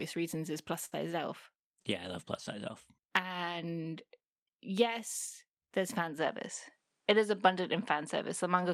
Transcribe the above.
obvious reasons is Plus Size Elf. Yeah, I love Plus Size Elf. And yes, there's fan service. It is abundant in fan service. The car was